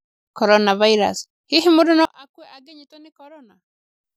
Coronavirus: Hihi mũndũ no akue angĩnyitwo nĩ Corona?